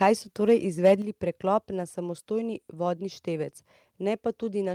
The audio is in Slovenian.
so torej izvedli preklop na samostojni vodni števec, ne pa tudi na